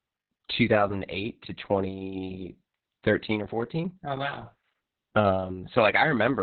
2008 to 2013 or 14. Oh wow. Um so like I remember